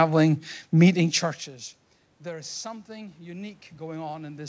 traveling, meeting churches. There is something unique going on in this